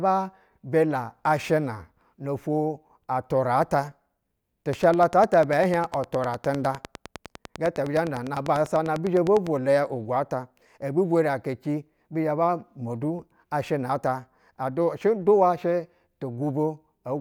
ba bila ashina nofwo atura ta tishala taata ibɛ hiɛy utura tinda ajɛta bi zhɛ nana naba sasa na bi zhɛ bo vwolu ya ogwu ata, aka ci bizhɛ bo mwo du ashina ta adu shɛ duwa shɛ tu gubo